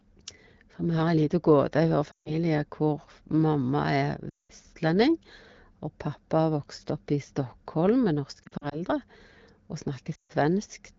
For vi har ei lita gåte i vår familie, hvor f mamma er vestlending, og pappa har vokst opp i Stockholm med norske foreldre og snakker svensk